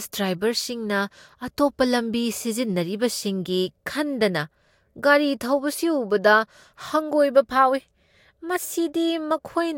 ꯗ꯭ꯔꯥꯏꯕꯔꯁꯤꯡꯅ ꯑꯇꯣꯞꯄ ꯂꯝꯕꯤ ꯁꯤꯖꯤꯟꯅꯔꯤꯕꯁꯤꯡꯒꯤ ꯈꯟꯗꯅ ꯒꯥꯔꯤ ꯊꯧꯕꯁꯤ ꯎꯕꯗ ꯍꯪꯒꯣꯏꯕ ꯐꯥꯎꯏ꯫ ꯃꯁꯤꯗꯤ ꯃꯈꯣꯏꯅ